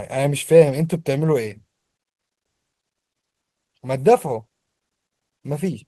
أنا مش فاهم أنتوا بتعملوا إيه ما تدافعوا مفيش